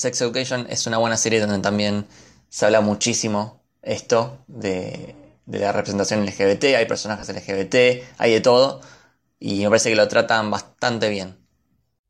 Sex Education es una buena serie donde también se habla muchísimo esto de de la representación LGBT, hay personajes LGBT, hay de todo, y me parece que lo tratan bastante bien.